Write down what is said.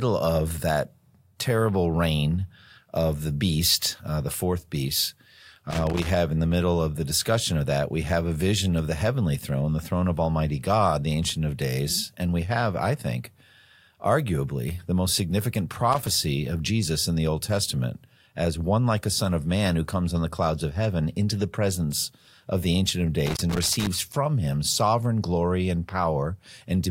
of that terrible reign of the beast, uh, the fourth beast, uh, we have in the middle of the discussion of that, we have a vision of the heavenly throne, the throne of Almighty God, the Ancient of Days, mm-hmm. and we have, I think, arguably the most significant prophecy of Jesus in the Old Testament as one like a son of man who comes on the clouds of heaven into the presence of the Ancient of Days and receives from him sovereign glory and power and